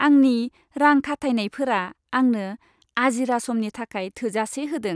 आंनि रां खाथायनायफोरा आंनो आजिरा समनि थाखाय थोजासे होदों।